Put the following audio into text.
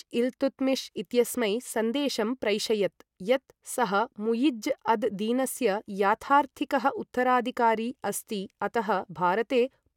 इल्तुत्मिश् इत्यस्मै सन्देशं प्रैषयत्, यत् सः मुइज्ज् अद् दीनस्य याथार्थिकः उत्तराधिकारी अस्ति अतः भारते